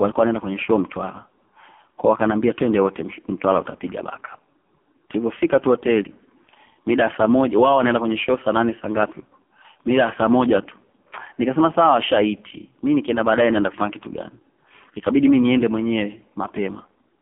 walikuwa wanaenda kwenye show Mtwara kwao, wakanaambia twende wote Mtwara utapiga backup. Tulivyofika tu hoteli mida ya saa moja, wao wanaenda kwenye show saa nane saa ngapi huko, mida ya saa moja tu nikasema sawa, washaiti mi nikienda baadaye naenda kufanya kitu gani? Ikabidi mi niende mwenyewe mapema,